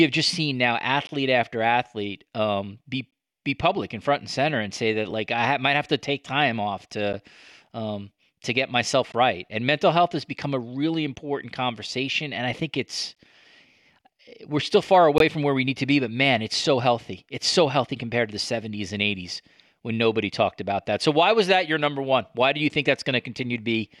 have just seen now athlete after athlete um, be be public and front and center and say that like I ha- might have to take time off to um, to get myself right. And mental health has become a really important conversation, and I think it's we're still far away from where we need to be, but man, it's so healthy. It's so healthy compared to the 70s and 80s when nobody talked about that. So why was that your number one? Why do you think that's going to continue to be